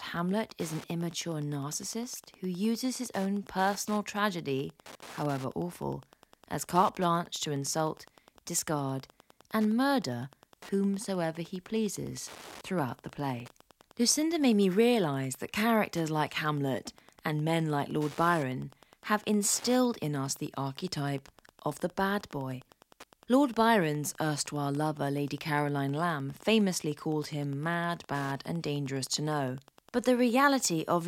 that Hamlet is an immature narcissist who uses his own personal tragedy, however awful, as carte blanche to insult, discard, and murder whomsoever he pleases throughout the play. Lucinda made me realise that characters like Hamlet and men like Lord Byron have instilled in us the archetype of the bad boy. Lord Byron's erstwhile lover, Lady Caroline Lamb, famously called him mad, bad, and dangerous to know. But the reality of